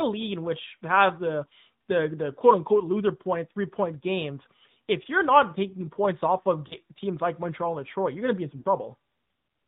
league in which has the the the quote unquote loser point three point games, if you're not taking points off of teams like Montreal and Detroit, you're going to be in some trouble.